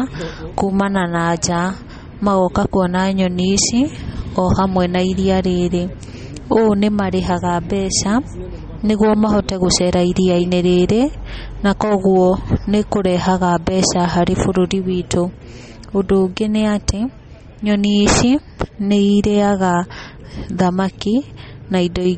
kũma na na njaa magoka kũona nyoni ici o hamwe na irĩa rĩrĩ. Ũũ nĩ marĩhaga mbeca nĩgũo mahote gũceera iria-inĩ rĩrĩ na kogũo nĩ kũrehaga mbeca harĩ bũrũri witũ. Ũndũ ũngĩ nĩ atĩ nyoni ici nĩ ĩrĩaga thamaki na indo